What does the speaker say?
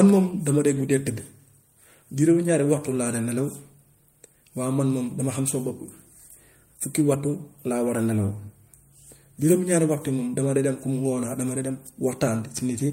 moom dama dee guddee tëdd, juróom-ñaari waxtu laa dee nelaw. Waaw man moom dama xam suma bopp, fukki waxtu laa war a nelaw. Juróom-ñaari waxtu moom dama dee dem comme ngonaa dama dee dem waxtaan si nit